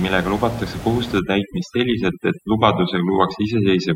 millega lubatakse kohustuse täitmist selliselt, et lubadusega luuakse iseseisev